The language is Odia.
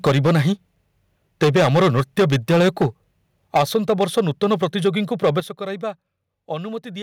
କରିବ ନାହିଁ, ତେବେ ଆମର ନୃତ୍ୟ ବିଦ୍ୟାଳୟକୁ ଆସନ୍ତା ବର୍ଷ ନୂତନ ପ୍ରତିଯୋଗୀଙ୍କୁ ପ୍ରବେଶ କରାଇବା ଅନୁମତି